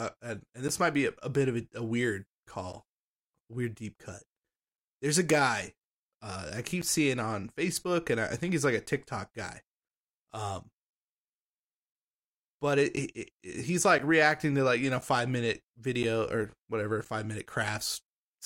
uh, and, and this might be a, a bit of a, a, weird call, weird deep cut. There's a guy uh, I keep seeing on Facebook and I, I think he's like a TikTok guy. Um but it, it, it, he's like reacting to like you know five minute video or whatever five minute crafts